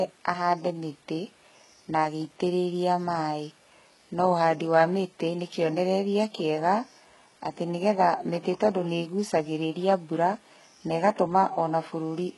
ahande mĩtĩ, na agĩitĩrĩria maĩ. Na ũhandi wa mĩtĩ nĩkĩonereria kĩega, atĩ nĩgetha, mĩtĩ tondũ nĩĩgucagĩrĩria mbura, na ĩgatũma ona bũrũri